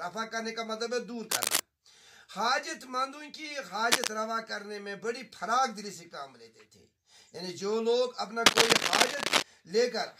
रफा करने का मतलब है दूर करना हाजत मंदू की हाजत रवा करने में बड़ी फराक दिली से काम लेते थे यानी जो लोग अपना कोई हाजत लेकर